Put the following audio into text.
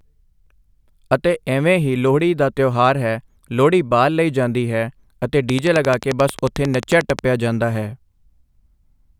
ਅਤੇ ਇਵੇਂ ਹੀ ਲੋਹੜੀ ਦਾ ਤਿਉਹਾਰ ਹੈ ਲੋਹੜੀ ਬਾਲ਼ ਲਈ ਜਾਂਦੀ ਹੈ ਅਤੇ ਡੀ ਜੇ ਲਗਾ ਕੇ ਬਸ ਉਥੇ ਨੱਚਿਆ ਟੱਪਿਆ ਜਾਂਦਾ ਹੈ